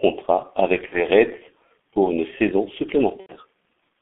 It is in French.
contrat avec Reds pour une saison supplémentaire.